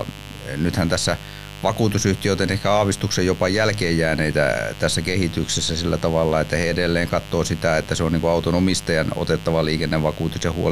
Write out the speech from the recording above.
nythän tässä vakuutusyhtiöiden ehkä aavistuksen jopa jälkeen jääneitä tässä kehityksessä sillä tavalla, että he edelleen katsoo sitä, että se on niin autonomistajan otettava liikennevakuutus ja